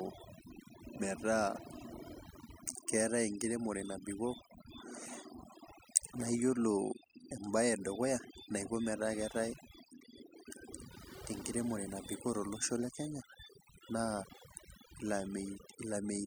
metaa kerai enkiremore nabikoo, naa yiolo embae edukuya naiko metaa keetae enkiremore nabikoo tolosho lekenya naa lameitin.